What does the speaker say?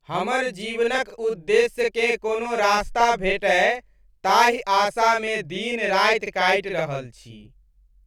हमर जीवनक उद्देश्यकेँ कोनो रास्ता भेटय ताहि आशामे दिन राति काटि रहल छी।